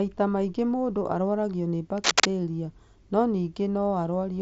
Maita maingĩ mũndũ arwaragio nĩ mbakitĩria no ningĩ no ũrwario